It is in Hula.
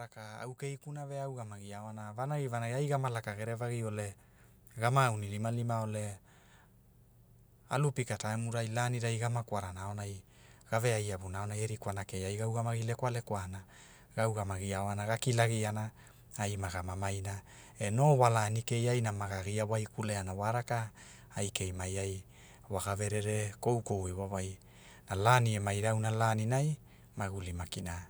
waraka au keikuna vea a ugamagi aona vanagivanagi ai gama laka gerevagi ole gama aunilimalima ole, alu pika teamurai lanina gama kwarana aonai, gave ai lavuna e rikwana kei a ga ugamagi lekwa lekwana, ga ugamagi aoana ga kilagiana, ai maga mamaina, e no walai kei aina maga gia wailkule ana wa raka, ai kei mai ai wa ga verere, koukou iwawai, na lani ema irauna lani- nai maguli maki na